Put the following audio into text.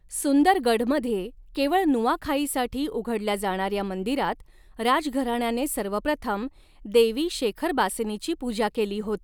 सुंदरगढमध्ये, केवळ नुआखाईसाठी उघडल्या जाणाऱ्या मंदिरात राजघराण्याने सर्वप्रथम देवी शेखरबासिनीची पूजा केली